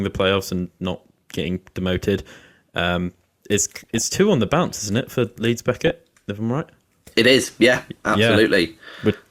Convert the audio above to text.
the playoffs and not getting demoted. Um, it's it's two on the bounce, isn't it, for Leeds Beckett? If I'm right, it is. Yeah, absolutely. Yeah.